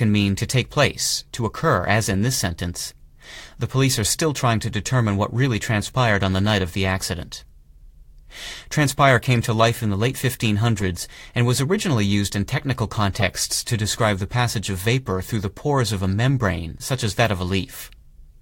can mean to take place, to occur, as in this sentence. The police are still trying to determine what really transpired on the night of the accident. Transpire came to life in the late 1500s and was originally used in technical contexts to describe the passage of vapor through the pores of a membrane, such as that of a leaf.